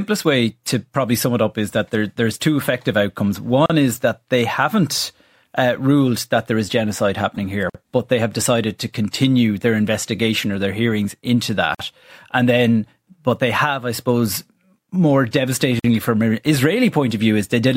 simplest way to probably sum it up is that there, there's two effective outcomes. One is that they haven't. Uh, ruled that there is genocide happening here, but they have decided to continue their investigation or their hearings into that. And then, but they have, I suppose, more devastatingly from an Israeli point of view is they